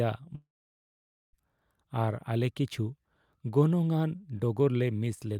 ᱟᱨ ᱟᱞᱮ ᱠᱤᱪᱷᱩ ᱜᱚᱱᱚᱝᱼᱟᱱ ᱰᱚᱜᱚᱨ ᱞᱮ ᱢᱤᱥ